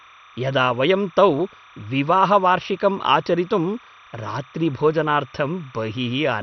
यदा वयं तौ विवाहवार्षिकम् आचरितुम् रात्रिभोजनार्थं बहिः